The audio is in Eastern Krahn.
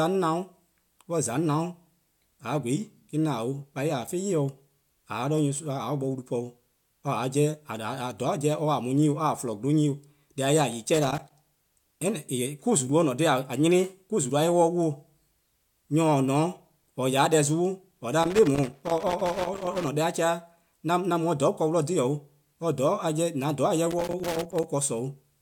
'on 'nyinor, :mor 'on :za 'on 'nyinor-' :a :gweh 'i :yee' 'on 'da :a 'o, a 'nyi :a mo 'yli 'o, :a 'ye 'de nyorsoa :a 'ye 'de or bo wlu po 'o, or 'ye-a a 'jeh a-a' :dhororn' a 'nyi 'o. or 'ye-a :flon :gwluhuh' 'nyi 'o, deh-a 'jeh :a yi-a chean' 'da :mor 'ku-zulu: :ne 'noror' :a 'nyene bo, 'ku-zulu:-a 'jeh :dao. on 'ye 'noror' :a 'nyene bo 'wluh 'o, nyor :o :ne-a 'o :or :ya 'de deh zon :dee :or 'da 'on 'be :daa or-a' deh-a chean'-a 'an mu or :dhororn'' keh :dhe 'o, :an :dhororn'-a 'jeh or 'ye-or ken :sorn 'o,